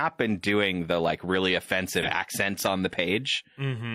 not been doing the like really offensive accents on the page mm-hmm.